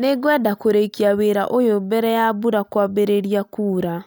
Nĩngwenda kũrĩkia wĩra ũyũ mbere ya mbura kwambĩrĩria kuura